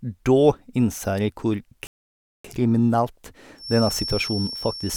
da innser jeg hvor kriminelt denne situasjonen faktisk virker.